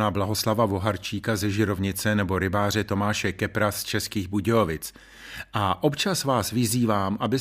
Blahoslava Voharčíka ze Žirovnice nebo rybáře Tomáše Kepra z Českých Budějovic. A občas vás vyzývám, abyste